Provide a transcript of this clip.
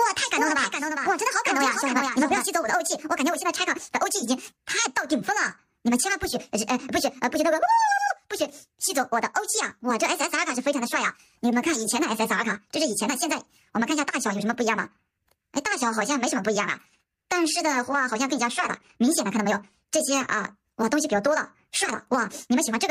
哇，太感动了吧！哇，真的好感动呀，小伙伴，你们不要吸走我的欧气，我感觉我现在拆卡的欧气已经太到顶峰了。你们千万不许，呃，不许，呃，不许那个，不许吸走我的欧气啊！哇，这 SSR 卡是非常的帅呀！你们看以前的 SSR 卡，这是以前的，现在我们看一下大小有什么不一样吗？哎，大小好像没什么不一样啊，但是的话好像更加帅了，明显的看到没有？这些啊，哇，东西比较多的，帅了哇！你们喜欢这个